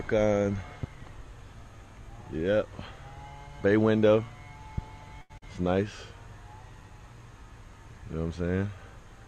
Huracan. Yep. Bay window. It's nice. You know what I'm saying?